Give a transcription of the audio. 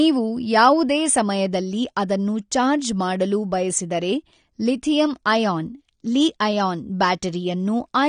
ನೀವು ಯಾವುದೇ ಸಮಯದಲ್ಲಿ ಅದನ್ನು ಚಾರ್ಜ್ ಮಾಡಲು ಬಯಸಿದರೆ ಲಿಥಿಯಂ-ಅಯಾನ್ (ಲಿ-ಅಯಾನ್) ಬ್ಯಾಟರಿಯನ್ನು